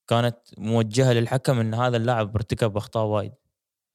كانت موجهه للحكم ان هذا اللاعب ارتكب اخطاء وايد